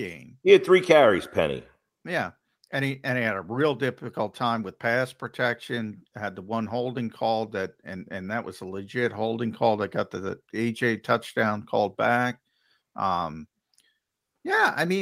game. He had three carries, Penny. Yeah. And he and he had a real difficult time with pass protection. Had the one holding call that and and that was a legit holding call that got the, the AJ touchdown called back. Um yeah, I